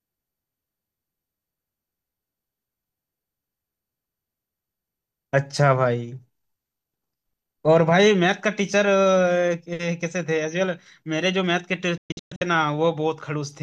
अच्छा भाई और भाई मैथ का टीचर अ, के- कैसे थे एजुअल मेरे जो मैथ के टी- टीचर थे ना वो बहुत खड़ूस